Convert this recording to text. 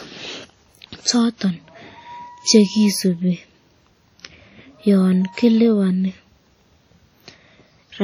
choton chekisubi yan kilipani